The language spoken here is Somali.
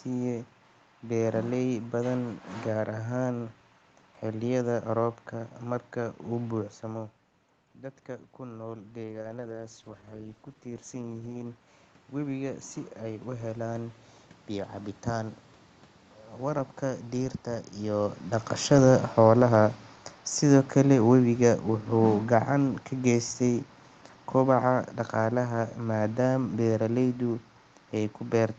siiya beeraley badan, gaar ahaan xilliyada roobka marka uu buuxsamo. Dadka ku nool deegaannadaas waxay ku tiirsan yihiin webiga si ay u helaan biyo cabitaan, waraabka dhirta iyo dhaqashada xoolaha. Sidoo kale, wabiga wuxuu gacan ka geystaa kobaca dhaqaalaha, maadaama beeraleydu ay ku beertaan